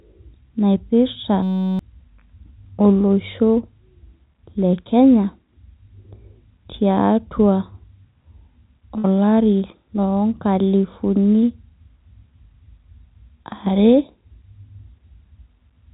naipirta olosho le Kenya tiatua olari loo inkalifuni are